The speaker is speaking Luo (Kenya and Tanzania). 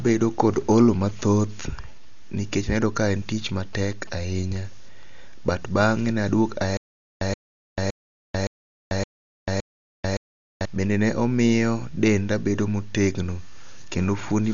abedo kod olo mathoth nikech nayudo ka en tich matek ahinya. But bang'e ne aduogo ahero Bende ne omiyo denda bedo motegono kendo fuondi